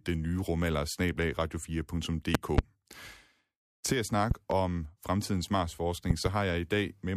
den nye rumalder, radio4.dk. Til at snakke om fremtidens Mars-forskning, så har jeg i dag med